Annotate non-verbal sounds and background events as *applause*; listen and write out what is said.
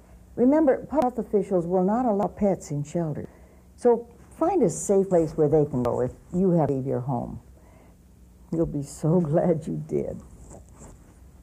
Remember, public health officials will not allow pets in shelters. So find a safe place where they can go if you have leave your home. You'll be so *laughs* glad you did.